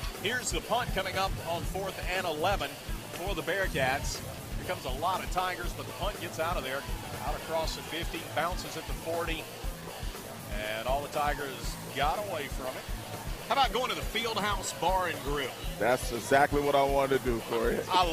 Here's the punt coming up on fourth and 11 for the Bearcats. Here comes a lot of Tigers, but the punt gets out of there, out across the 50, bounces at the 40, and all the Tigers got away from it. How about going to the Fieldhouse Bar and Grill? That's exactly what I wanted to do, Corey. I